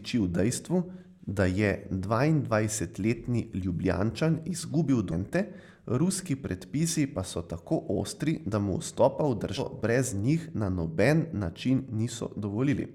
tiči v dejstvu, da je dvaindvajsetletni Ljubljančan izgubil dokumente, ruski predpisi pa so tako ostri, da mu vstopa v državo brez njih na noben način niso dovolili.